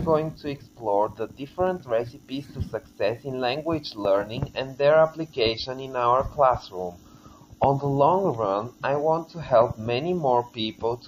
going to explore the different recipes to success in language learning and their application in our classroom. On the long run, I want to help many more people to